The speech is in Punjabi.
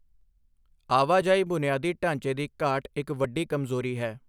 ਆਵਾਜਾਈ ਬੁਨਿਆਦੀ ਢਾਂਚੇ ਦੀ ਘਾਟ ਇੱਕ ਵੱਡੀ ਕਮਜ਼ੋਰੀ ਹੈ।